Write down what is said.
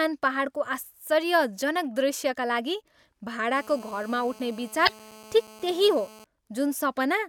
पाहाडको आश्चर्यजनक दृश्यका लागि भाडाको घरमा उठ्ने विचार ठिक त्यही हो जुन सपना